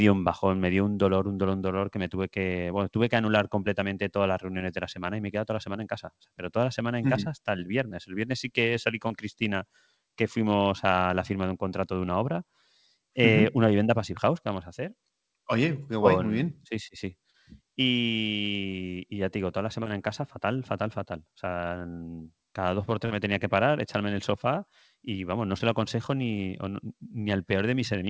dio un bajón, me dio un dolor, un dolor, un dolor que me tuve que, bueno, tuve que anular completamente todas las reuniones de la semana y me he toda la semana en casa, pero toda la semana en casa hasta el viernes. El viernes sí que salí con Cristina, que fuimos a la firma de un contrato de una obra, eh, una vivienda Passive House que vamos a hacer. Oye, qué guay, muy bien. Sí, sí, sí y, ya te digo, toda la semana en casa, fatal, fatal, fatal. O sea, cada dos por tres me tenía que parar, echarme en el sofá y vamos, no se lo aconsejo ni, ni al peor de mis